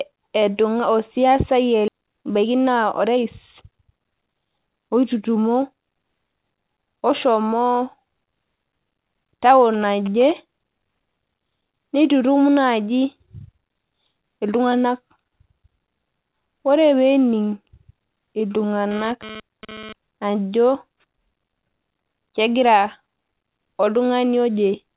olsiasai ebaiki naa orais ele oitutumo oshomo taun naje, neitutum naaji iltung'anak. Ore pee ening' iltung'anak ajo egira oltung'ani oje